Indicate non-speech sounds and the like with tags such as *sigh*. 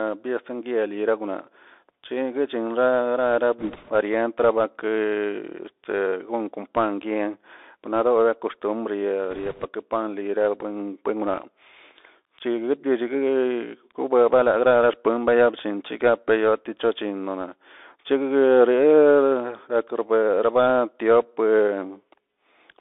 piesan *unintelligible* cheguechinraꞌa rara parient tra ke este kon pan gying panadore koxtumbrə perelio pake pam *unintelligible* yebuen chigui chidguin kobue palara la xkop maya bllinꞌchegak p'yotecho chinndonaꞌ, bchegꞌre gakrbe arbati apue